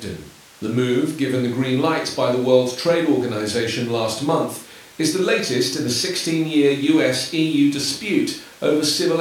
The move, given the green light by the World Trade Organization last month, is the latest in a 16 year US EU dispute over civil